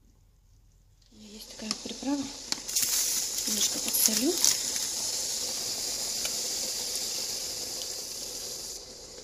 Есть такая приправа. Немножко подсолю.